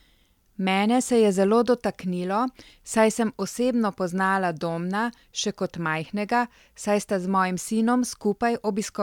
Mene se je zelo dotaknilo, saj sem osebno poznala Domna še kot majhnega, saj sta z mojim sinom skupaj